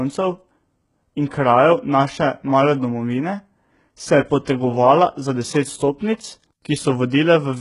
koncev in krajev naše male domovine se je potegovala za deset vstopnic, ki so vodile v